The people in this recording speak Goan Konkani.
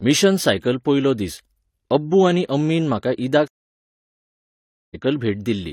मिशन सायकल पयलो दीस. अब्बू आनी अम्मीन म्हाका ईदाक सायकल भेट दिल्ली.